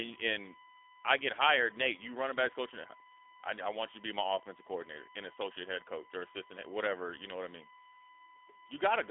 and and I get hired, Nate. You running backs coach. I, I want you to be my offensive coordinator, an associate head coach or assistant, head, whatever. You know what I mean? You got to